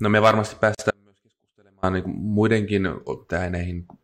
No me varmasti päästään niin muidenkin tähän näihin